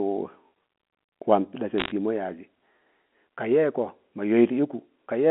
wam ɗasam pịmọ yajị ka yẹkọ ma yọyịd ịkụ ka yẹ